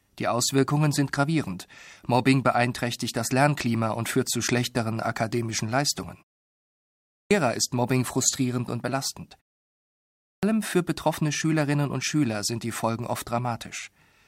Die Auswirkungen sind gravierend. Mobbing beeinträchtigt das Lernklima und führt zu schlechteren akademischen Leistungen. Lehrer ist Mobbing frustrierend und belastend. allem für betroffene Schülerinnen und Schüler sind die Folgen oft dramatisch.